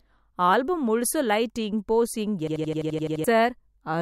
Album முழுசும் lighting, posing sir.